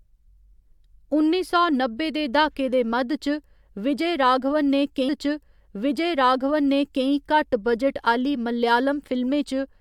उन्नी सौ नब्बै दे दहाके दे मद्ध च विजयराघवन ने केईं घट्ट बजट आह्‌ली मलयालम फिल्में च